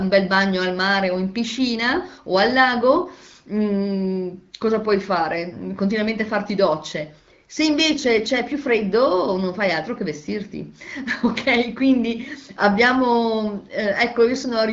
un bel bagno al mare o in piscina o al lago, mh, cosa puoi fare? Continuamente farti docce. Se invece c'è più freddo, non fai altro che vestirti. Ok? Quindi abbiamo, eh, ecco, io sono